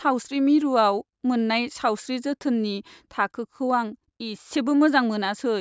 सावस्रि मिरुआव मोन्नाय सावस्रि जोथोननि थाखोखौ आं एसेबो मोजां मोनासै।